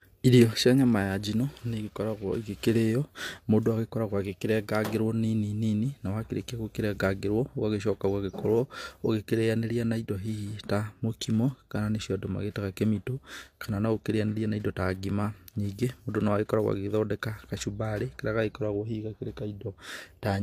Irio cia nyama ya njino nĩigĩkoragwo igĩkĩrĩo, mũndũ agĩkoragwo agĩkĩrengerwa nini nini na wakĩrĩkia kũrengarengerwa ũgacoka ũgagĩkorwo ũgĩkĩrĩanĩria naindo hihi ta mũkomo kana nĩcio andũ maciĩtaga kĩmitũ kana noũkĩrĩanĩrie na indo ta ngima, ningĩ mũndũ noagĩkoragwo agĩthondeka kachumbari karĩa gagĩkoragwo hihi kathondeketwo ta